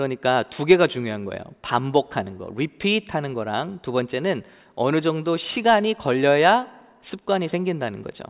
그러니까 두 개가 중요한 거예요. 반복하는 거, 리피트 하는 거랑 두 번째는 어느 정도 시간이 걸려야 습관이 생긴다는 거죠.